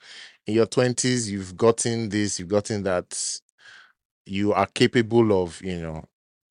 in your 20s you've gotten this you've gotten that you are capable of you know